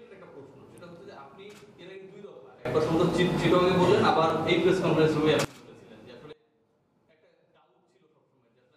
একটা প্রশ্ন সেটা হচ্ছে যে আপনি এর আগে দুই দফা একবার সম্ভবত চিটংয়ে বললেন আবার এই প্রেস কনফারেন্স রুমে আপনি বলেছিলেন যে আসলে একটা ডাউট ছিল সবসময় যে আসলে